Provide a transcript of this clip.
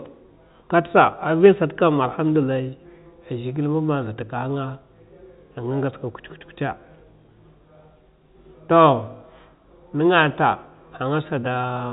kat’sa a vina sat kam alhamdullilah a zhikle ba aza takahaka nga a nga ngats kad kut kata ta ninga ante a nga sada.